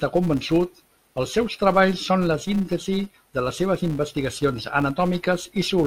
convençut, els seus treballs són la síntesi de les seves investigacions anatòmiques i